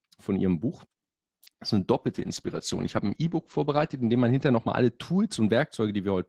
von Ihrem Buch das ist eine doppelte Inspiration. Ich habe ein E-Book vorbereitet, in dem man hinterher nochmal alle Tools und Werkzeuge, die wir heute